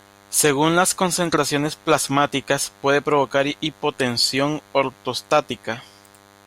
Según las concentraciones plasmáticas, puede provocar hipotensión ortostática.